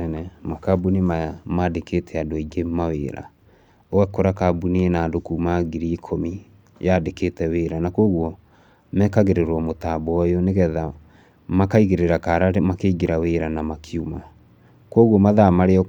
manene, makambuni maya maandĩkĩte andũ aingĩ mawĩra. Ũgakora kambuni ĩna andũ kuuma ngiri ikũmi yandĩkĩte wĩra. Na koguo mekagĩrĩrwo mũtambo ũyũ nĩgetha makaigĩrĩra kara makĩingĩra wĩra na makiuma. Koguo mathaa marĩa